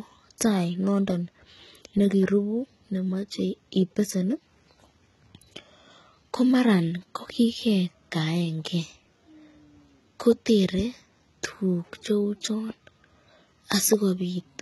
tai noondon nekirubu nemoche ibesen ii komaran ko kikekaengee kotere tuguk cheu chon, asikobit